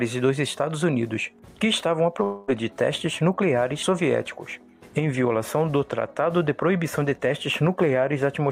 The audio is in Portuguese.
dos Estados Unidos que estavam à procura de testes nucleares soviéticos, em violação do Tratado de Proibição de Testes Nucleares